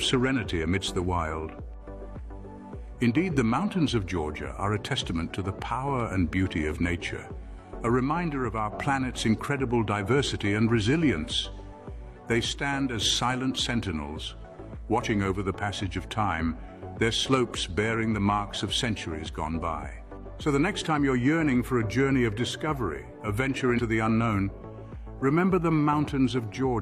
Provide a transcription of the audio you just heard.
serenity amidst the wild. Indeed, the mountains of Georgia are a testament to the power and beauty of nature, a reminder of our planet's incredible diversity and resilience. They stand as silent sentinels, watching over the passage of time, their slopes bearing the marks of centuries gone by. So the next time you're yearning for a journey of discovery, a venture into the unknown, remember the mountains of Georgia.